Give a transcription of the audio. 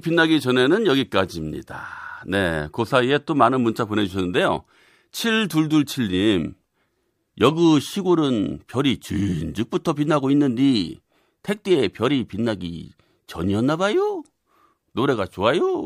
빛나기 전에는 여기까지입니다. 네, 그 사이에 또 많은 문자 보내주셨는데요. 7227님, 여그 시골은 별이 진즉부터 빛나고 있는디 택디의 별이 빛나기 전이었나 봐요. 노래가 좋아요.